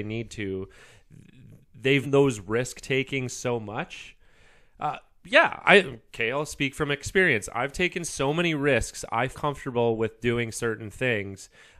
need to, they've those risk taking so much. Uh, yeah, I okay, I'll speak from experience. I've taken so many risks. I comfortable with doing certain things